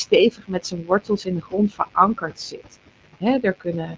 stevig met zijn wortels in de grond verankerd zit. He, er kunnen